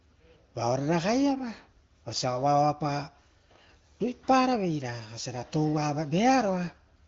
va ora ragai ava, vau oapa nuipaparaveira oisira touvearou,